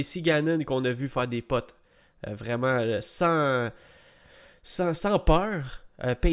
Missy Gannon qu'on a vu faire des potes, euh, vraiment sans, sans, sans peur.